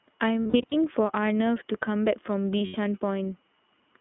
I am waiting for Arnav to come back from Bishan Point